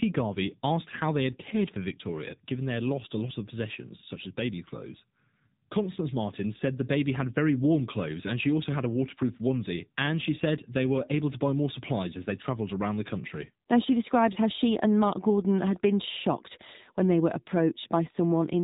Garvey asked how they had cared for Victoria, given they had lost a lot of possessions, such as baby clothes. Constance Marten said the baby had very warm clothes and she also had a waterproof onesie. And she said they were able to buy more supplies as they travelled around the country. Now, she described how she and Mark Gordon had been shocked when they were approached by someone in